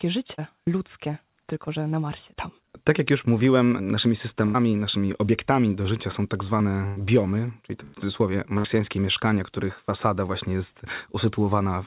życie ludzkie, tylko że na Marsie tam. Tak jak już mówiłem, naszymi systemami, naszymi obiektami do życia są tak zwane biomy, czyli to w cudzysłowie marsjańskie mieszkania, których fasada właśnie jest usytuowana